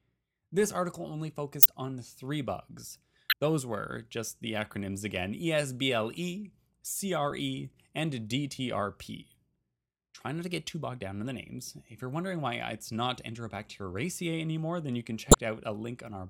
This article only focused on three bugs. Those were, just the acronyms again, ESBLE, CRE, and DTRP. Try not to get too bogged down in the names. If you're wondering why it's not Enterobacteriaceae anymore, then you can check out a link on our